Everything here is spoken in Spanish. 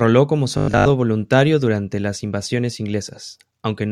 enroló como soldado voluntario durante las Invasiones Inglesas, aunque no